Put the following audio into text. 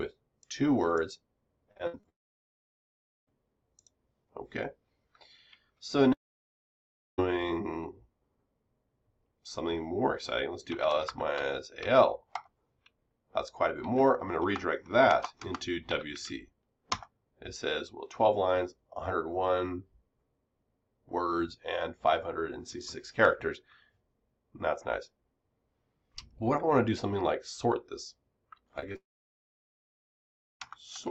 with two words and Okay. So now doing something more exciting. Let's do ls minus al. That's quite a bit more. I'm going to redirect that into WC. It says, well, 12 lines, 101 words, and 566 characters. And that's nice. what if I want to do something like sort this? I could Sort.